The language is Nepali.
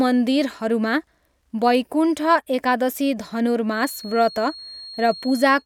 मन्दिरहरूमा, वैकुण्ठ एकादशी धनुर्मास व्रत र पूजाको